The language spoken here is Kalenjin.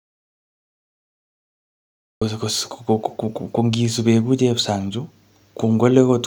ngisuben ku chueb sang chu ko ngwale